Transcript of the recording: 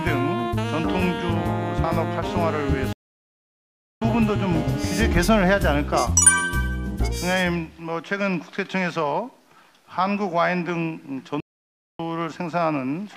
등 전통주 산업 활성화를 위해서 부분도 좀 규제 개선을 해야 하지 않을까? 선생님뭐 최근 국세청에서 한국 와인 등 전통주를 생산하는